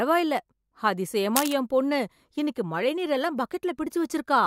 பரவாயில்லை அதிசயமா என் பொண்ணு இன்னைக்கு மழைநீர் எல்லாம் பக்கெட்ல பிடிச்சு வச்சிருக்கா